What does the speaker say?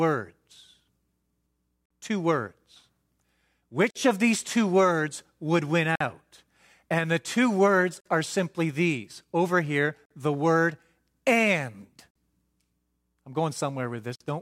words. Two words. Which of these two words would win out? And the two words are simply these. Over here, the word and. I'm going somewhere with this, don't